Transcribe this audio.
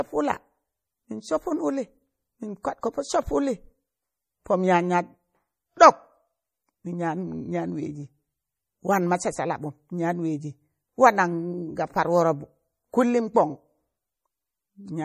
wụla mịn sapụn wụlị, mịn kwa ko pọ sọp wụlị pọm yaan yat ɗọk, mịn yaan yaan wa- waazị wanma sasalapụn, n yaan wẹẹzị wanan ga par warap kụllịm kọn, n